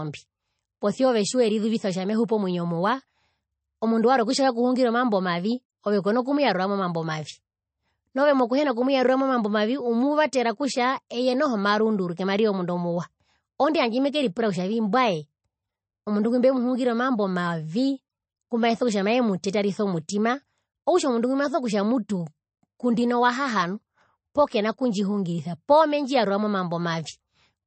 zombi mara ove tjiwatja mehupu omwinyo muwa omundu warwe kutja wekuhungire omambo mavi ove kona kumuyaruramo mambo mavi, nu ove mokuhena kumuyaruamo mambo mavi umuvatera kutja eye nomarunduruke marire omundu omuwa oondi handje mekeripura kutjavi mbwae omundu ngwi mbemuhungire omambo mavi ngumaeso kutja maemutetarisa omutima omundu ngwi maso kutja mutu kundino wahaha nu pokena kundjihungirisa poo mendjiyaruramo mambo mavi